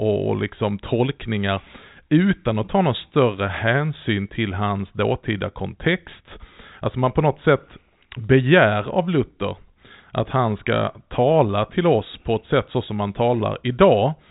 och, och liksom tolkningar utan att ta någon större hänsyn till hans dåtida kontext. Alltså man på något sätt begär av Luther att han ska tala till oss på ett sätt så som man talar idag.